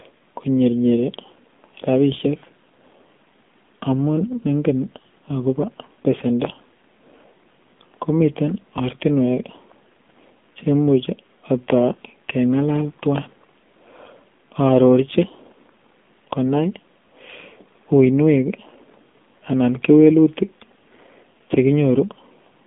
ko nyernyeren ropisiek amu ingen akobo pesendo ko miten aratinwek cheimuche kengalal tuwain arorchin konai uinwek anan kewelutik chekinyoru